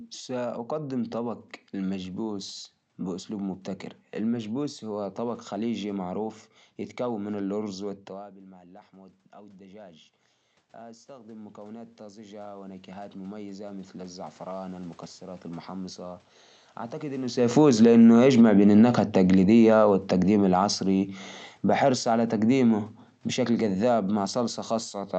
شيء، تقدم كبسة لحم على أصولها، مع اللحم المندي اللي يذوب في الفم. والتوابل الحجازية اللي تعطي نكهة ما تتنسى. ليه بفوز؟ لأن الطعم أصيل، التقديم فاخر، والكل يعشق الكبسة. ما في حد